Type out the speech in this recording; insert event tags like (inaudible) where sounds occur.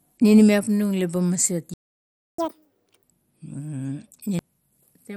Ninimiap nung laba maset iot. (hesitation)